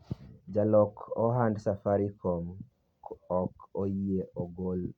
jalok ohand safarikom ok oyie ogol